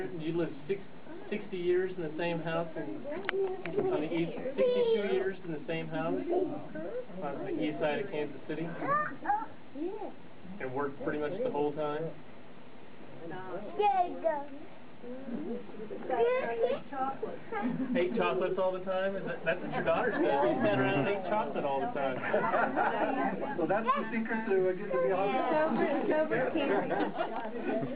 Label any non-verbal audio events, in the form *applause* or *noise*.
You live? six. 60 years in the same house and on the east, 62 years in the same house on the east side of Kansas City and worked pretty much the whole time. Ate chocolates all the time? Is that, that's what your daughter said. She sat around and ate chocolate all the time. so *laughs* that's the secret to getting to be honest. Sober, sober